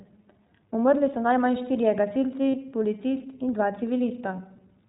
Umrli so najmanj štirje gasilci, policist in dva civilista.